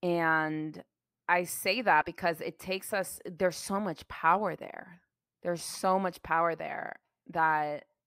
And I say that because it takes us, there's so much power there. There's so much power there that